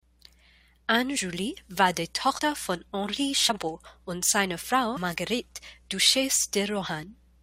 Anne-Julie war die Tochter von Henri Chabot und seiner Frau Marguerite, Duchesse de Rohan.